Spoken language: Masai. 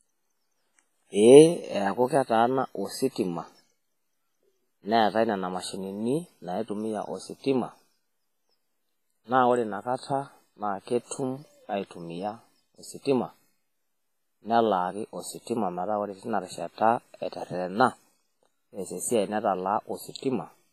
Pee eaku ketaana ositima neetae nena mashinini naitumia ositima naa ore ina kata naa ketum aitumia ositima. Nelaaki ositima metaa ore teina rishata eterretena neas esiai netalaa ositima